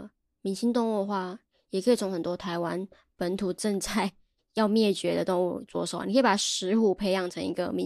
明星动物的话，也可以从很多台湾本土正在 要灭绝的动物着手啊，你可以把石虎培养成一个明